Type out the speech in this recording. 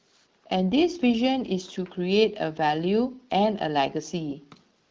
and this vision is to create a value and a legacy